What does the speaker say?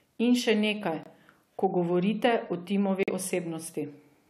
In še nekaj, ko govorite o Timovi osebnosti.